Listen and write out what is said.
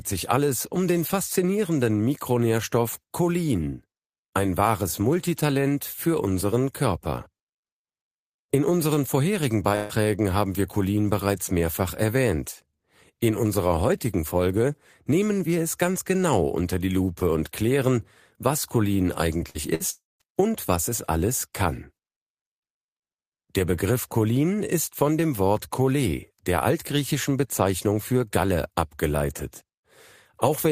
sich alles um den faszinierenden Mikronährstoff Cholin, ein wahres Multitalent für unseren Körper. In unseren vorherigen Beiträgen haben wir Cholin bereits mehrfach erwähnt. In unserer heutigen Folge nehmen wir es ganz genau unter die Lupe und klären, was Cholin eigentlich ist und was es alles kann. Der Begriff Colin ist von dem Wort Kole, der altgriechischen Bezeichnung für Galle, abgeleitet. Auch wenn